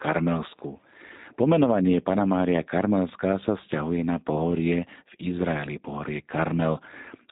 Karmelsku – Pomenovanie Pana Mária Karmelská sa stiahuje na pohorie v Izraeli, pohorie Karmel